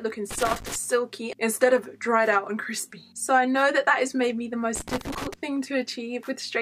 looking soft, silky, instead of dried out and crispy. So I know that that is maybe the most difficult thing to achieve with